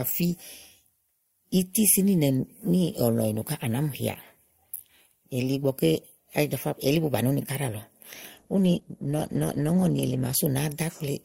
fi ití si níìnɛnù níì ɔ̀lɔ̃ ènù káèè àná mí nià, èli ígbɔké Ajafa elí bu bàni úni ka dálɔ, úni ŋɔ̀ɔ́ŋŋɔ̀ɔ́ŋŋɔ̀ɔ́ŋɔ̀ni èle màa sú ù ná dakple